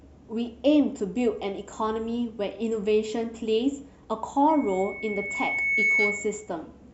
we aim to build an economy where innovation plays a core role in the tech ecosystem